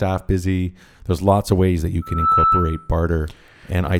staff busy, there's lots of ways that you can incorporate barter and